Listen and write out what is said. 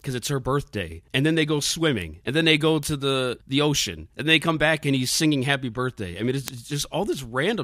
because it's her birthday. And then they go swimming. And then they go to the, the ocean. And they come back and he's singing happy birthday. I mean, it's, it's just all this random